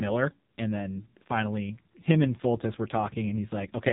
miller, and then finally him and Foltest were talking, and he's like, okay,